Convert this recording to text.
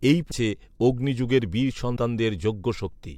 এই আছে অগ্নিযুগের বীরসন্তানদের যজ্ঞশক্তি